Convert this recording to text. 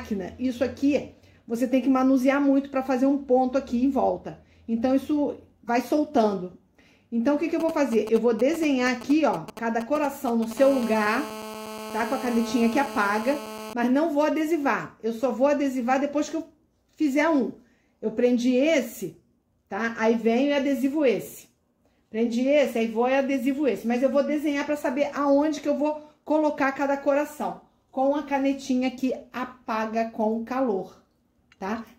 isso aqui você tem que manusear muito para fazer um ponto aqui em volta. Então, isso vai soltando. Então, o que, que eu vou fazer? Eu vou desenhar aqui, ó, cada coração no seu lugar, tá? Com a canetinha que apaga, mas não vou adesivar. Eu só vou adesivar depois que eu fizer um. Eu prendi esse, tá? Aí venho e adesivo esse. Prendi esse, aí vou e adesivo esse. Mas eu vou desenhar para saber aonde que eu vou colocar cada coração. Com a canetinha que apaga com o calor tá?